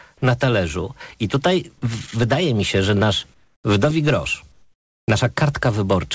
na talerzu. I tutaj wydaje mi się, że nasz wdowi grosz, nasza kartka wyborcza